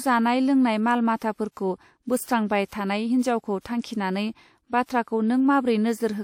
जानाय लोंनाय माल माथाफोरखौ बोस्त्रांबाय थानाय हिनजावखौ थांखिनानै बाथ्राखौ नों माब्रै नोजोर